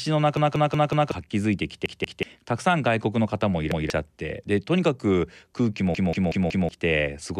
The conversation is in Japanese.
の中がですね活気づいてきてたくさん外国の方もいらっしゃってでとにかく空気も乾燥してきて過ご